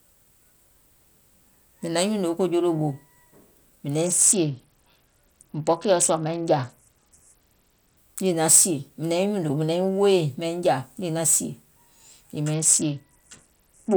mìŋ naŋ nyùnò kòjologbò mìŋ naiŋ sìè bɔkèɔ sùȧ mìŋ naiŋ jȧȧ nìì naŋ sìè, mìŋ naiŋ wooyè mìŋ naiŋ jàà nìì naŋ sìè mìŋ naiŋ sìè